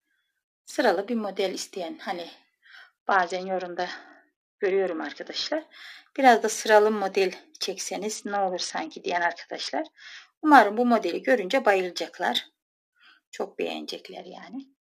sıralı bir model isteyen hani bazen yorumda görüyorum arkadaşlar. Biraz da sıralı model çekseniz ne olur sanki diyen arkadaşlar. Umarım bu modeli görünce bayılacaklar. Çok beğenecekler yani.